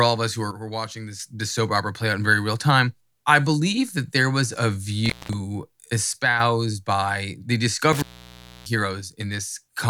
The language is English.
all of us who are, who are watching this, this soap opera play out in very real time i believe that there was a view espoused by the discovery heroes in this